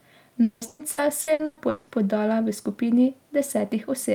Najstnica se je na pot podala v skupini desetih oseb.